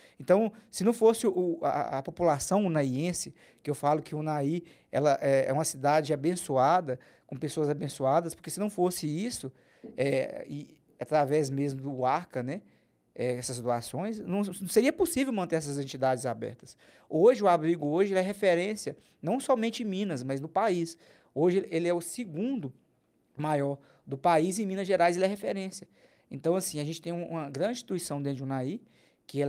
Então, se não fosse o, a, a, população unaiense, que eu falo que Unai ela é, é, uma cidade abençoada, com pessoas abençoadas, porque se não fosse isso, é, e através mesmo do ARCA, né? É, essas doações, não, seria possível manter essas entidades abertas. Hoje, o abrigo hoje é referência, não somente em Minas, mas no país. Hoje ele é o segundo maior do país e em Minas Gerais ele é referência. Então, assim, a gente tem uma grande instituição dentro de Unaí, que, ela